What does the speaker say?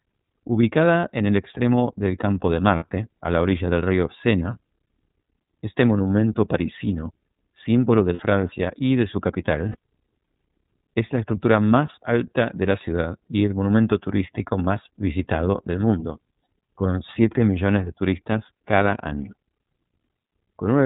Ubicada en el extremo del Campo de Marte, a la orilla del río Sena, este monumento parisino, símbolo de Francia y de su capital, es la estructura más alta de la ciudad y el monumento turístico más visitado del mundo, con 7 millones de turistas cada año. Con una